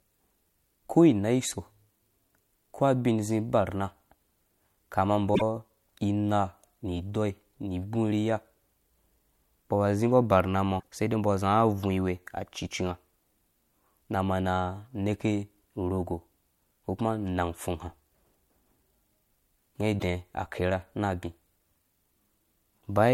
uko inai iso uko abin azĩ bubar na ukama umbɔ ina nu idɔi nu ibũ ri iya, umbɔ aba zimbɔ ubar na umɔ̃ usai dai umbɔ aziã abvuĩ we cicinga na mana aneke urhogo ku kuma unan pfum ma, ake adɛɛ̃ akɛra na abĩ. baya